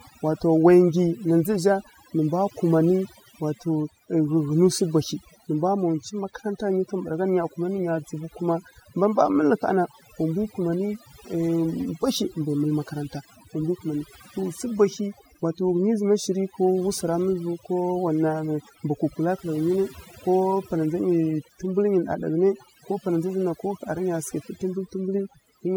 wa to wa nggyi na ndza zǝ zha nǝ mbwa kumanǝ ghǝi ghǝnǝw swi bwahyi nǝ mbwa mma unci makaranta ghǝnyi kambǝragha nǝ nya kumanǝ nǝ nya dzǝvu kuma, ma mbwa mǝlǝ ƙha na wa to wa mbwi kumanǝ bwahyi mbwai mǝlǝ makaranta, wa mbwi kumanǝ, wa to bwahyi wa to ghǝnyi zǝma shirǝw swara mǝlǝvǝw ko mbwa kukula kǝla ghǝnyiw nai ko pana ndza nyi tǝmbulǝ nyi ɗaɗakǝ nai ko pana ndza zǝn na ƙha rǝ nya sǝghǝ thli tǝmbul tǝmbulǝ, rǝ